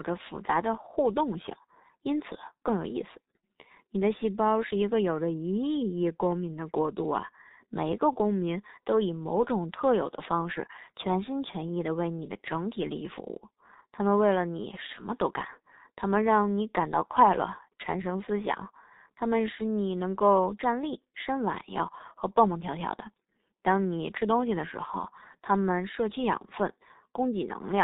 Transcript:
着复杂的互动性，因此更有意思。你的细胞是一个有着一亿亿公民的国度啊！每一个公民都以某种特有的方式，全心全意地为你的整体利益服务。他们为了你什么都干，他们让你感到快乐，产生思想。它们使你能够站立、伸懒腰和蹦蹦跳跳的。当你吃东西的时候，它们摄取养分、供给能量、